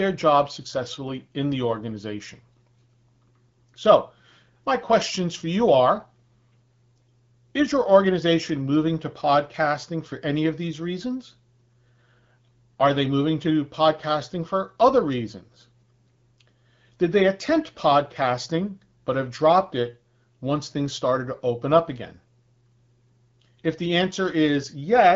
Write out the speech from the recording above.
their job successfully in the organization. So, my questions for you are Is your organization moving to podcasting for any of these reasons? Are they moving to podcasting for other reasons? Did they attempt podcasting but have dropped it once things started to open up again? If the answer is yes